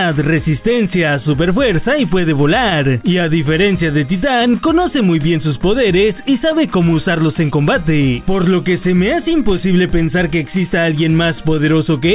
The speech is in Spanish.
resistencia, super fuerza y puede volar. Y a diferencia de Titán, conoce muy bien sus poderes y sabe cómo usarlos en combate. Por lo que se me hace imposible pensar que exista alguien más poderoso que